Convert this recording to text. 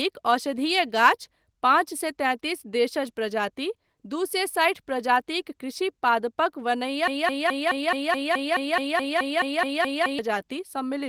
औषधीय गाछ, पाँच सए तैतिस देशज प्रजाति, दू सए साठि प्रजातिक कृषि पादपक वनैया प्रजाति सम्मिलित